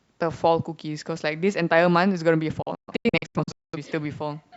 the fall cookies cause like this entire month is gonna to fall I think next month also is gonna be still be fall